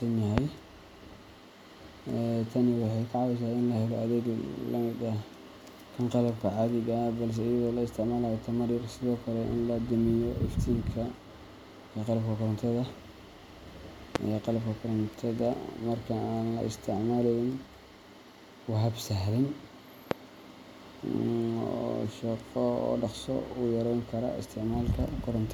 yahay. Tani waxay ka caawisaa in la helo adeeg la mid ah kan qalabka caadiga ah, balse iyadoo la isticmaalayo tamar yar. Sidoo kale, in la damiyo iftiinka iyo qalabka korontada marka aan la isticmaaleyn waa hab sahlan oo dhaqso u yareyn kara isticmaalka korontada.